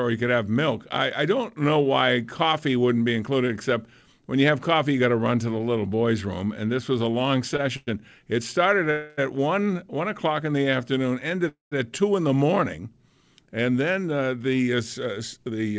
or you could have milk. I, I don't know why coffee wouldn't be included, except when you have coffee, you got to run to the little boys' room. And this was a long session. It started at 1, 1 o'clock in the afternoon, ended at 2 in the morning. And then uh, the, uh, uh the